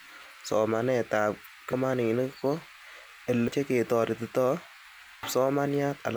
somanet ab kipsomaninik ko ele yoche kitoretito kipsomaniat anan